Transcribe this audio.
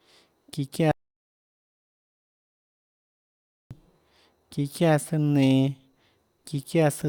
çíã çiáã çíã çiáã tsùâ nenå, çíã çiáã tsùâ